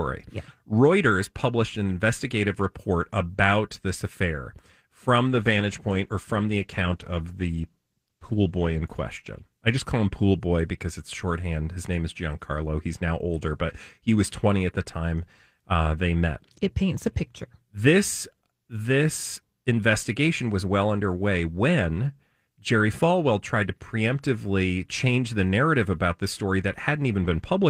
story. Yeah. Reuters published an investigative report about this affair from the vantage point or from the account of the pool boy in question. I just call him Pool Boy because it's shorthand. His name is Giancarlo. He's now older, but he was 20 at the time uh, they met. It paints a picture. This this investigation was well underway when Jerry Falwell tried to preemptively change the narrative about this story that hadn't even been published